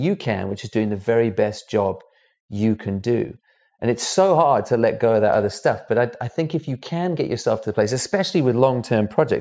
you can, which is doing the very best job you can do. And it's so hard to let go of that other stuff. But I, I think if you can get yourself to the place, especially with long term projects,